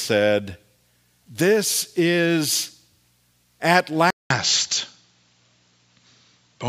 said, This is at last bone